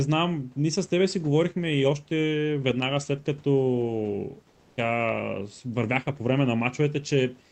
знам, ние с тебе си говорихме и още веднага след като така вървяха по време на мачовете, че